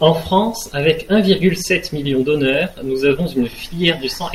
En France, avec un virgule sept million donneurs, nous avons une filière du sang